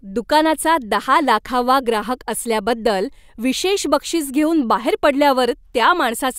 दुकानाचा दहा लाखावा ग्राहक असल्याबद्दल विशेष बक्षीस घेऊन बाहेर पडल्यावर त्या माणसाचा